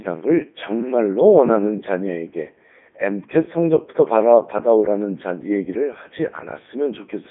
진학을 정말로 원하는 자녀에게 엠켓 성적부터 받아오라는 얘기를 하지 않았으면 좋겠습니다.